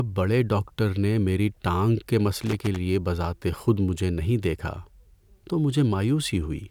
بڑے ڈاکٹر نے میری ٹانگ کے مسئلے کے لیے بذات خود مجھے نہیں دیکھا تو مجھے مایوسی ہوئی۔